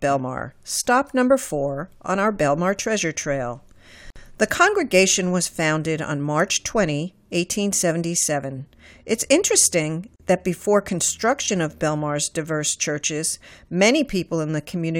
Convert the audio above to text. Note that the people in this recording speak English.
Belmar, stop number four on our Belmar Treasure Trail. The congregation was founded on March 20, 1877. It's interesting that before construction of Belmar's diverse churches, many people in the community